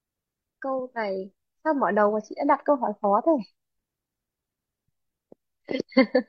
Câu này, sao mở đầu mà chị đã đặt câu hỏi khó thế?